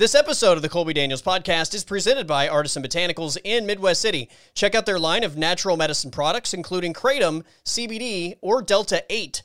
This episode of the Colby Daniels podcast is presented by Artisan Botanicals in Midwest City. Check out their line of natural medicine products, including Kratom, CBD, or Delta 8.